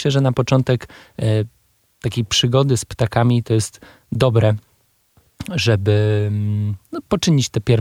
że na początek takiej przygody z ptakami to jest dobre, żeby mm, no, poczynić te